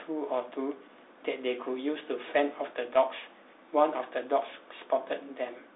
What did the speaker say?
tool or two that they could use to fend off the dogs one of the dogs spotted them